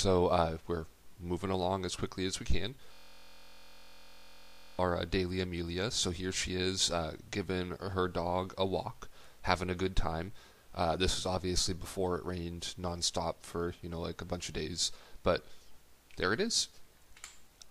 So uh, we're moving along as quickly as we can. our uh, daily Amelia. So here she is, uh, giving her dog a walk, having a good time. Uh, this was obviously before it rained nonstop for, you know, like a bunch of days, but there it is.